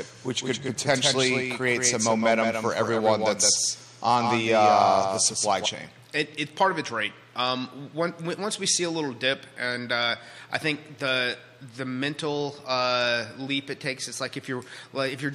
which could potentially create some momentum for everyone that's on the uh, the supply chain. It, it, part of it's right. Um, once we see a little dip, and uh, I think the the mental uh, leap it takes. It's like if you're like if you're